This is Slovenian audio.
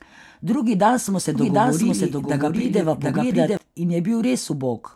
Drugi dan smo se dogovorili, da ga prideva pogledat in je bil res ubog.